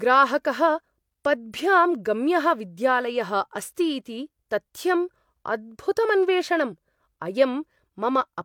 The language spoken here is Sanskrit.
ग्राहकः पद्भ्यां गम्यः विद्यालयः अस्ति इति तथ्यम् अद्भुतम् अन्वेषणम्, अयं मम